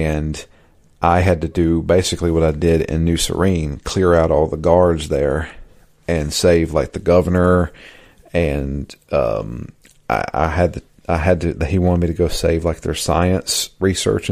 and I had to do basically what I did in New Serene: clear out all the guards there and save like the governor, and um, I, I had to I had to. He wanted me to go save like their science research